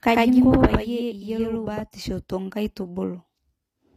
Kaji inko peyie iyiolou batisho toonkaitubulu